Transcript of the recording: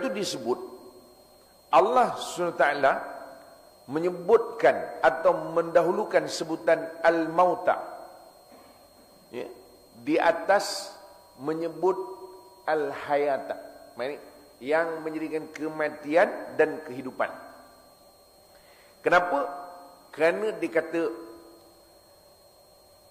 itu disebut Allah SWT menyebutkan atau mendahulukan sebutan Al-Mauta ya, di atas menyebut Al-Hayata. Maksudnya yang menjadikan kematian dan kehidupan. Kenapa? Kerana dikata